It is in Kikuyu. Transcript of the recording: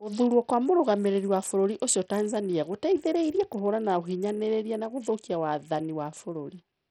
Gũthuurũo kwa mũrũgamĩrĩri wa bũrũri ũcio Tanzania gũteithĩrĩria kũhũrana na ũhinyanĩrĩria na gũthũkia wathani wa bũrũri